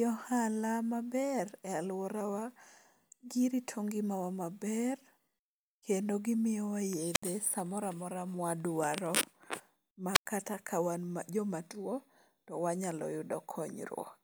ohala maber e aluorawa. Girito ngimawa maber. Kendo gimiyowa yedhe samoro amora ma wadwaro. Makata ka wan jomatuo to wanyalo yudo konyruok.